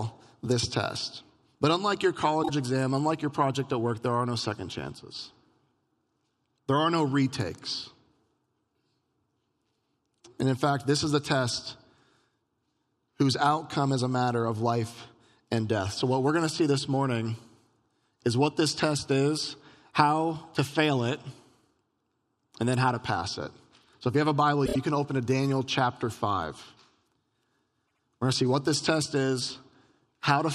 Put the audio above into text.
this test. But unlike your college exam, unlike your project at work, there are no second chances. There are no retakes. And in fact, this is a test whose outcome is a matter of life and death. So, what we're going to see this morning is what this test is, how to fail it, and then how to pass it. So, if you have a Bible, you can open to Daniel chapter 5. We're going to see what this test is, how to